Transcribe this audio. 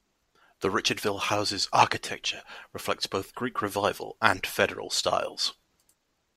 The Richardville Houses' architecture reflects both Greek Revival and Federal styles.